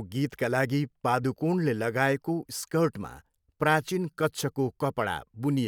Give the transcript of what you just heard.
गीतका लागि पादुकोणले लगाएको स्कर्टमा प्राचीन कच्छको कपडा